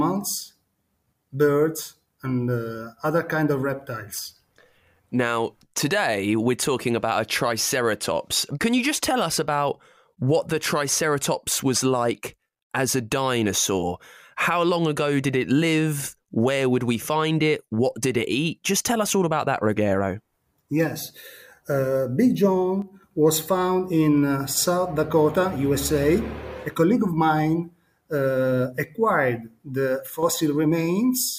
mammals, birds, and uh, other kind of reptiles. Now, today we're talking about a Triceratops. Can you just tell us about what the Triceratops was like as a dinosaur? How long ago did it live? Where would we find it? What did it eat? Just tell us all about that, Ruggero. Yes. Uh, Big John was found in uh, South Dakota, USA. A colleague of mine uh, acquired the fossil remains